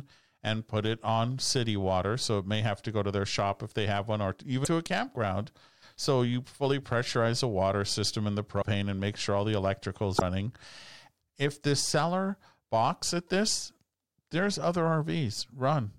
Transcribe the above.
and put it on city water. So it may have to go to their shop if they have one, or even to a campground. So you fully pressurize the water system and the propane, and make sure all the electrical is running. If the seller balks at this there's other RVs. Run.